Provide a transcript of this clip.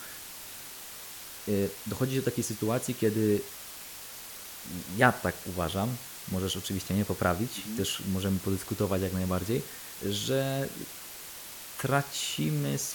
dochodzi do takiej sytuacji, kiedy ja tak uważam, możesz oczywiście mnie poprawić, mhm. też możemy podyskutować jak najbardziej, że tracimy